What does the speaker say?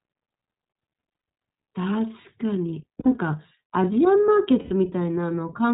確かに。なんか、アジアンマーケトみたいな、あの、韓